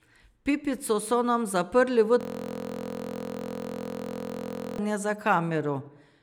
Pipico so nam zaprli v testiranja za kamero.